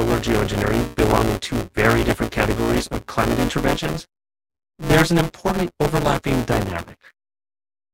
solar geoengineering belong in two very different categories of climate interventions, there's an important overlapping dynamic.